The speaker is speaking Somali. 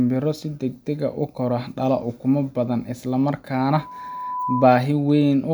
shimbiro si degdeg ah u kora, dhala ukumo badan, isla markaana aan baahi weyn u